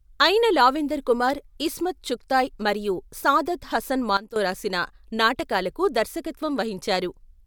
అయిన లావెందర్ కుమార్, ఇస్మత్ చుగ్తాయ్ మరియు సాదత్ హసన్ మాంతో రాసిన నాటకాలకు దర్శకత్వం వహించారు.